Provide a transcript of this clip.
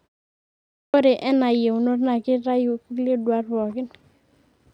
ore ena yieunot naa keitayu kulie duat pookin